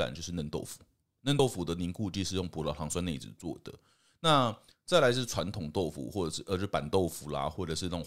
感就是嫩豆腐。嫩豆腐的凝固剂是用葡萄糖酸内酯做的。那再来是传统豆腐，或者是呃，就板豆腐啦，或者是那种